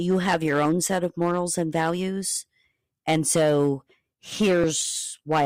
you have your own set of morals and values. And so here's why